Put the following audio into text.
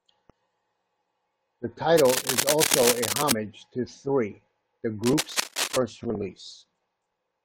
The title is also a homage to "Three", the group's first release.